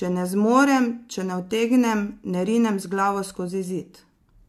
Če ne zmorem, če ne utegnem, ne rinem z glavo skozi zid.